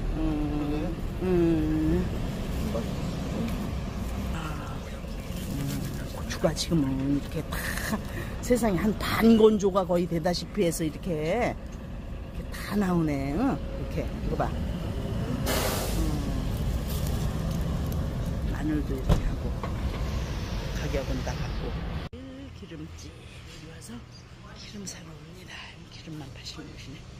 음, 음. 아, 고추가 지금은 이렇게 다 세상에 한 반 건조가 거의 되다시피 해서 이렇게 이렇게 다 나오네 응? 이렇게 이거 봐 음. 마늘도 이렇게 하고 가격은 다 갖고 기름찜 와서 기름 사러 옵니다. 기름만 가시는 곳이네.